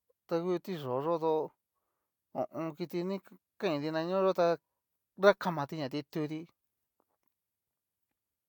ta ngu tiyo'o yo dó ho o on kiti kain didañoyo ta nra kamati ña tituti.